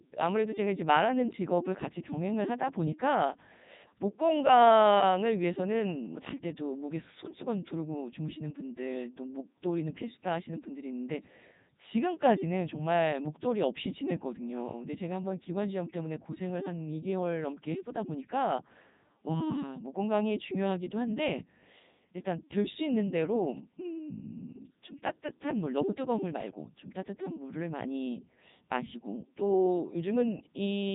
아무래도 제가 이제 말하는 직업을 같이 병행을 하다 보니까 목 건강을 위해서는 뭐잘 때도 목에 손수건 두르고 주무시는 분들 또 목도리는 필수다 하시는 분들이 있는데 지금까지는 정말 목도리 없이 지냈거든요. 근데 제가 한번 기관지염 때문에 고생을 한 2개월 넘게 해보다 보니까 와, 목 건강이 중요하기도 한데 일단 될 수 있는 대로 음, 좀 따뜻한 물, 너무 뜨거운 물 말고 좀 따뜻한 물을 많이 마시고 또 요즘은